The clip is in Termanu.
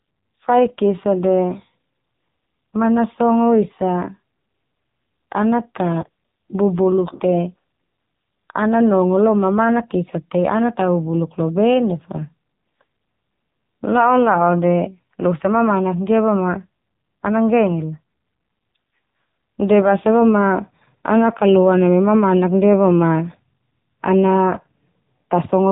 Faik esa de manasongo esa ana ta bubuluk te ana nongo lo mamanak esa te ana ta bubuluk lo be ndia fa. La'o-la'o de losa mamanak ndia bo ma ana nggengel a. De basa boma ana kalua neme mamanak ndia boe ma ana ta songo